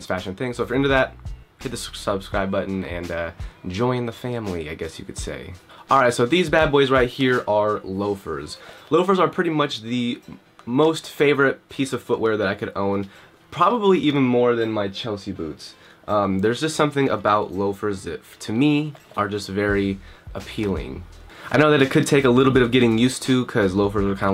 fashion thing. So if you're into that, hit the subscribe button and uh, join the family, I guess you could say. Alright, so these bad boys right here are loafers. Loafers are pretty much the most favorite piece of footwear that I could own, probably even more than my Chelsea boots. Um, there's just something about loafers that, to me, are just very appealing. I know that it could take a little bit of getting used to because loafers are kind